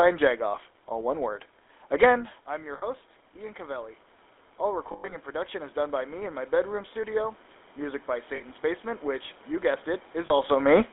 Jagoff, all one word. Again, I'm your host, Ian Cavelli. All recording and production is done by me in my bedroom studio. Music by Satan's Basement, which, you guessed it, is also me.